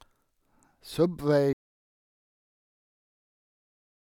Subway